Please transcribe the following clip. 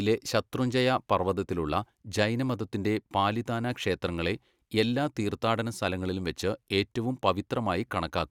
ശത്രുഞ്ജയ പർവതത്തിലുള്ള ജൈനമതത്തിന്റെ പാലിതാന ക്ഷേത്രങ്ങളെ എല്ലാ തീർത്ഥാടന സ്ഥലങ്ങളിലും വെച്ച് ഏറ്റവും പവിത്രമായി കണക്കാക്കുന്നു.